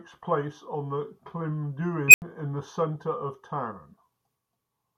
place on the klimduin in the center of town.